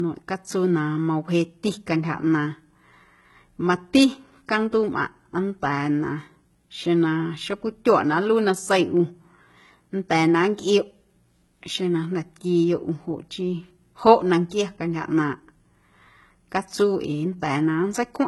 nueiⁿꞌ catsuu na mawjeeti cantyja ꞌnaaⁿ mati canduumꞌaⁿꞌ nnda̱a̱ na xeⁿ na xocwityuaꞌ na nluii nasei ꞌu nnda̱a̱ na nncꞌioꞌ xeⁿ na jnda̱ tquiiyoꞌ ꞌu joꞌ chii joꞌ na nquia cantyja ꞌnaaⁿꞌ catsuu ee nnda̱a̱ na nntseicweⁿꞌeⁿ